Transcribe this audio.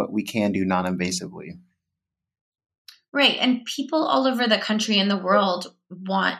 what we can do non invasively. Right. And people all over the country and the world want